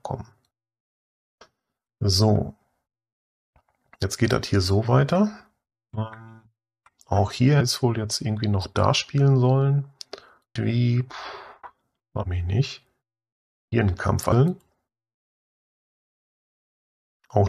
kommen. So, jetzt geht das hier so weiter. Ähm, auch hier Weiß wohl jetzt irgendwie noch da spielen sollen, irgendwie, mach mich nicht, hier einen Kampf anzuzetteln. Auch